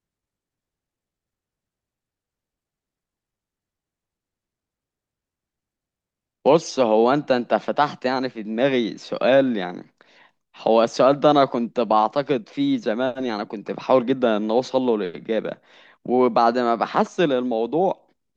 بص هو انت انت فتحت يعني في دماغي سؤال يعني هو السؤال ده انا كنت بعتقد فيه زمان يعني كنت بحاول جدا ان اوصل له الاجابه وبعد ما بحصل الموضوع